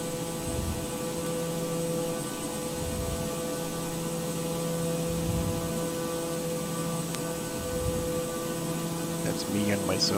That's me and myself.